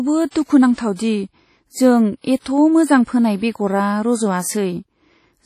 जोबोद दुखुनांथाव दि जों एथ' मोजां फोनाय बेगरा रज'आसै,